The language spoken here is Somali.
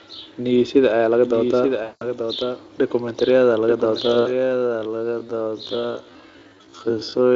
, neywsyadha aa lagadawdah iyo documentary-yadha aa lagadawdhaa , qisoyin